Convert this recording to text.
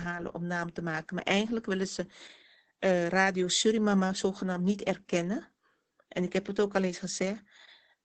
halen, om naam te maken. Maar eigenlijk willen ze eh, Radio Surimama zogenaamd niet erkennen. En ik heb het ook al eens gezegd.